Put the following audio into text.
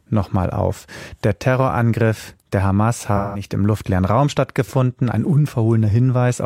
nochmal auf. Der Terrorangriff der Hamas habe nicht im luftleeren Raum stattgefunden, ein unverhohlener Hinweis